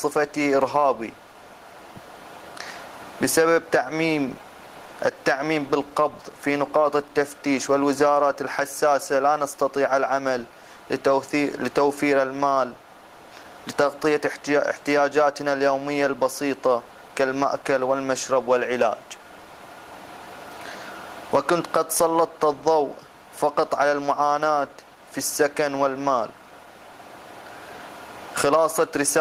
بصفتي إرهابي بسبب تعميم التعميم بالقبض في نقاط التفتيش والوزارات الحساسة لا نستطيع العمل لتوفير المال لتغطية احتياجاتنا اليومية البسيطة كالمأكل والمشرب والعلاج وكنت قد سلطت الضوء فقط على المعاناة في السكن والمال خلاصة